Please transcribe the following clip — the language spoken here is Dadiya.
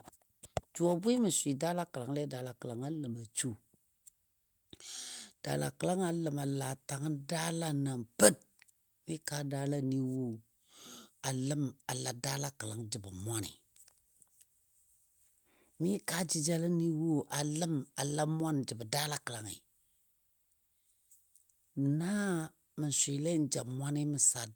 Jʊ a bwɨ mə swɨ daala kəlanglei daala kəlanga ləm a su, daala kəlangə a ləm a laa tangən daala nam pər. Mi kaa daalani wo a la mwan jəbɔ daala kəlangɨ. Na mə swɨlen ja mwani mə saa